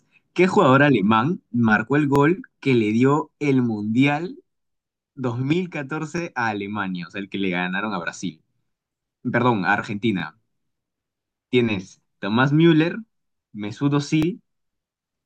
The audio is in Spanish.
¿Qué jugador alemán marcó el gol que le dio el Mundial 2014 a Alemania? O sea, el que le ganaron a Brasil. Perdón, a Argentina. Tienes Tomás Müller, Mesut Özil,